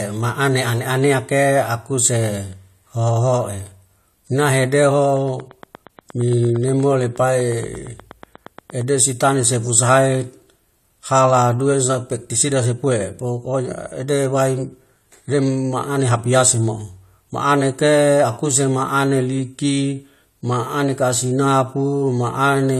ma'ane aneaneke kause hohoe, nahedeho molepai hede sitani sepusahai hala duwese pitasida sepue pokonya edewai yam ma'ane hapiase mo'o, ma'ane ke akuse mane liki ma ane kasinapu ma'ane